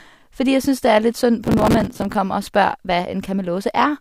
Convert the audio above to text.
Fordi jeg syns det er litt synd på nordmenn som kommer og spør hva en Kamelose er.